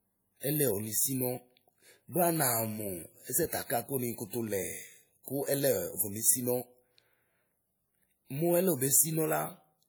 ɛlɛ ɔnisinɔ. Bua naa mu ɛsɛ taaka Ku nikutu lɛɛ Ku ɛlɛ ofɔnesinɔ. Mu ɛlɛ obesinɔ